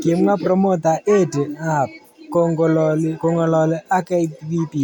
kimwa Promota Eddie Hearb kongololi ak BBC.